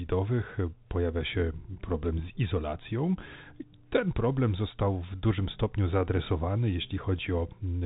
covidowych pojawia się problem z izolacją ten problem został w dużym stopniu zaadresowany, jeśli chodzi o